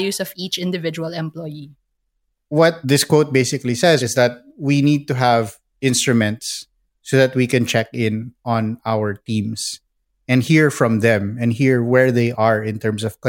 of each individual employee what this quote basically says is that we need to have instruments so that we can check in on our teams and hear from them and hear where they are in terms of